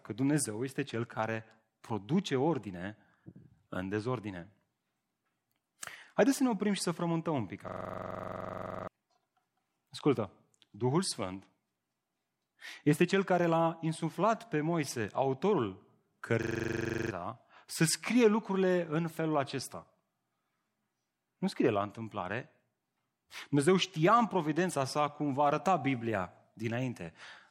că Dumnezeu este cel care produce ordine în dezordine. Haideți să ne oprim și să frământăm un pic Ascultă, Duhul Sfânt este cel care l-a insuflat pe Moise, autorul cărții Geneza, să scrie lucrurile în felul acesta. Nu scrie la întâmplare. Dumnezeu știa în providența sa cum va arăta Biblia dinainte,